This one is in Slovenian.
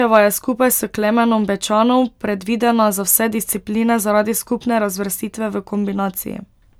je skupaj s Klemenom Bečanom predvidena za vse discipline zaradi skupne razvrstitve v kombinaciji.